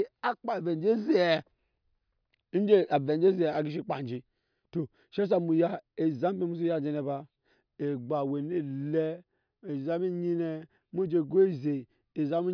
ee a kpaa ave anje ezɛɛ ende ave anje aze agishi kpaa nje to shiyasa mu ya ezam musu ya nje ne ba egba we ne elem ezam nyine mu je go eze ezam